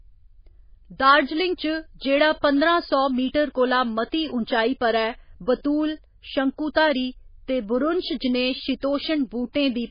दार्जिलिंग च, जेह्‌‌ड़ा पंदरां सौ मीटर कोला मती ऊँचाई पर ऐ, बलूत, शंकुधारी ते बुरुंश जनेह् शीतोश्ण बूह्‌‌टें दी